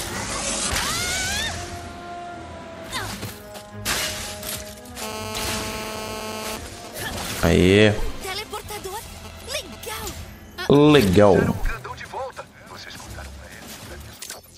Aí. Legal. Legal.